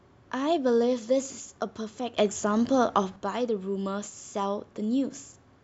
I believe this is A perfect example of buy the rumour sell the news